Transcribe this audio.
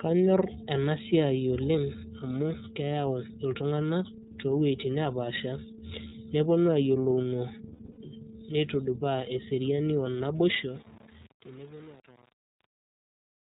Kanyor enasiai oleng' amu keyau iltung'anak towuei nepaasha. Neponu ayiolouno. Nitudupaa eseriani o naboisho, teneponu atoni neyiolouno